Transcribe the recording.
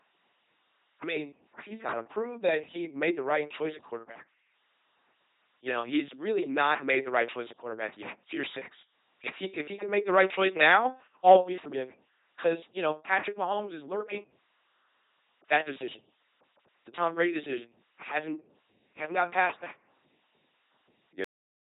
I mean, he's got to prove that he made the right choice at quarterback. You know, he's really not made the right choice at quarterback yet. It's year six. If he if he could make the right choice now, all will be forgiven because you know Patrick Mahomes is lurking. That decision, the Tom Brady decision, hasn't hasn't gotten past that. Yeah, that's